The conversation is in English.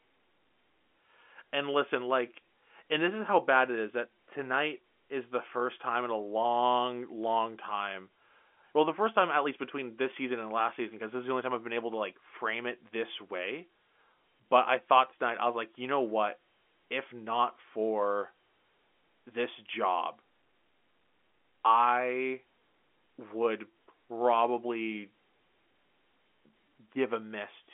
and listen like and this is how bad it is that tonight is the first time in a long, long time. Well, the first time at least between this season and last season, because this is the only time I've been able to like frame it this way. But I thought tonight, I was like, you know what? If not for this job, I would probably give a miss